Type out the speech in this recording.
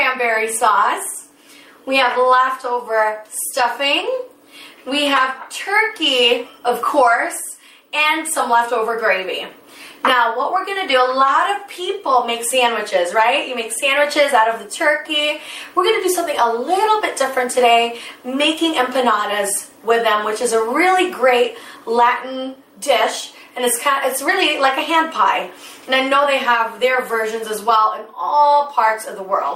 cranberry sauce. We have leftover stuffing. We have turkey, of course, and some leftover gravy. Now, what we're gonna do, a lot of people make sandwiches, right? You make sandwiches out of the turkey. We're gonna do something a little bit different today, making empanadas with them, which is a really great Latin dish. And it's kind of, it's really like a hand pie. And I know they have their versions as well in all parts of the world.